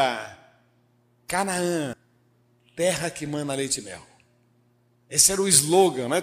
era Canaã, terra que mana leite e mel. Esse era o slogan, né?